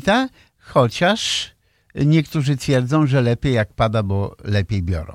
chociaż niektórzy twierdzą, że lepiej jak pada, bo lepiej biorą.